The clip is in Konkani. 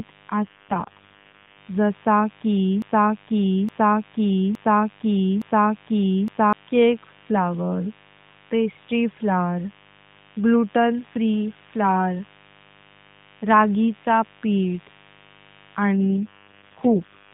असता जसा की cake flour, pastry flour, gluten free flour, ragi चा पीठ आणि खूप